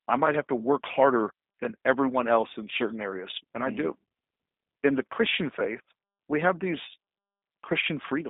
I might have to work harder than everyone else in certain areas. And I do. Mm. In the Christian faith, we have these Christian freedoms.